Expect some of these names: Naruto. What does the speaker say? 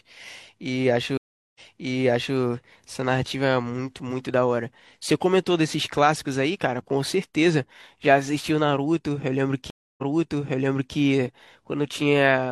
E acho essa narrativa muito, muito da hora. Você comentou desses clássicos aí, cara, com certeza. Já assisti o Naruto. Eu lembro que quando eu tinha